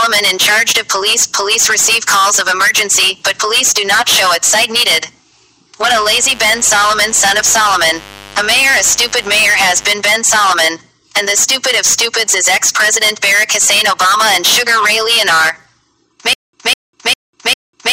Solomon in charge of police, police receive calls of emergency, but police do not show at site needed. What a lazy Ben Solomon son of Solomon. A mayor a stupid mayor has been Ben Solomon. And the stupid of stupids is ex-president Barack Hussein Obama and Sugar Ray Leonar. May